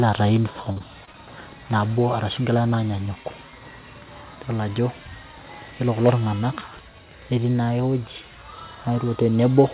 naata unifom nabo arashu inkila naanyanyuk idol ajo iyolo kulo tunganak netii naa eweji tenebo,